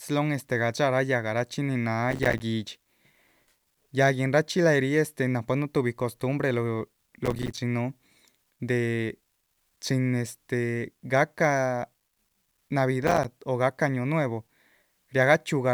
slóhon este gadxá yáhgachxi, nin náha yáh guídxi, yáhguinrachxi láha yih ríh, este nahpanuh tuhbi costumbre lóho guidhxi núh, de chin este gahca. navidad o gahca año nuevo riahga chxihugaraban